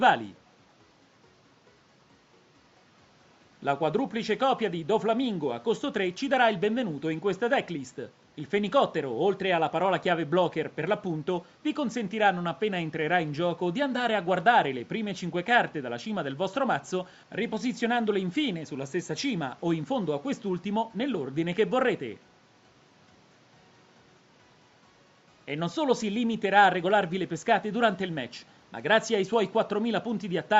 rivali. La quadruplice copia di Doflamingo a costo 3 ci darà il benvenuto in questa decklist. Il fenicottero, oltre alla parola chiave blocker per l'appunto, vi consentirà non appena entrerà in gioco di andare a guardare le prime 5 carte dalla cima del vostro mazzo, riposizionandole infine sulla stessa cima o in fondo a quest'ultimo nell'ordine che vorrete. e non solo si limiterà a regolarvi le pescate durante il match, ma grazie ai suoi 4.000 punti di